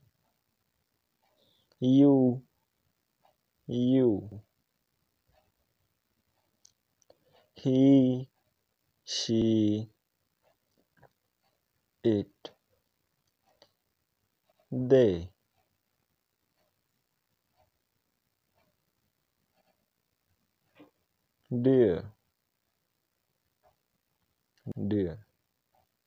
you you he, she, it, they. Dear, dear,